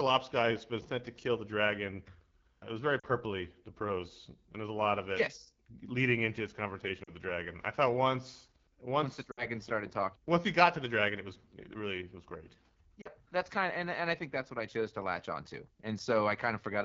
ops guy who's been sent to kill the dragon. It was very purpley, the prose, and there's a lot of it. Yes. Leading into his confrontation with the dragon, I thought once, once, once the dragon started talking, once he got to the dragon, it was it really it was great. Yep, that's kind of, and, and I think that's what I chose to latch onto. And so I kind of forgot